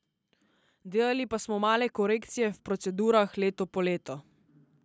Delali pa smo male korekcije v procedurah leto po leto.